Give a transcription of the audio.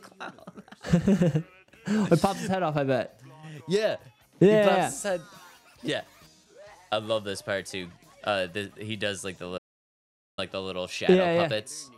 clown. it pops his head off, I bet. Yeah. Yeah. Yeah. I love this part too. Uh, the, he does like the like the little shadow yeah, yeah. puppets.